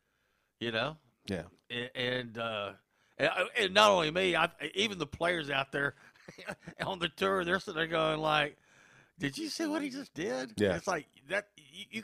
You know? Yeah. And, and uh, and, not only me, i even the players out there on the tour, they're sitting there going like, "Did you see what he just did?" Yeah, it's like that. You, you